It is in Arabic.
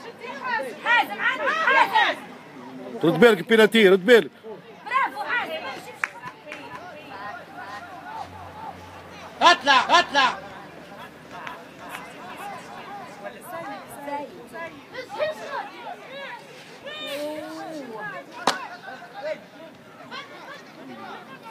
حازم حازم رد بالك بيناتي رد بالك برافو حازم اطلع